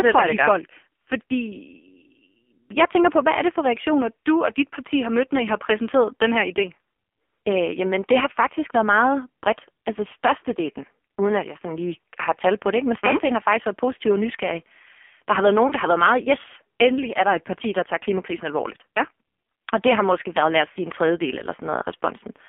sætter tror jeg, i folk. Fordi jeg tænker på, hvad er det for reaktioner, du og dit parti har mødt, når I har præsenteret den her idé? Øh, jamen, det har faktisk været meget bredt. Altså størstedelen, uden at jeg sådan lige har tal på det, ikke? men mhm. størstedelen mm. har faktisk været positiv og nysgerrig. Der har været nogen, der har været meget, yes, endelig er der et parti, der tager klimakrisen alvorligt. Ja. Og det har måske været, lad os sige, en tredjedel eller sådan noget af responsen.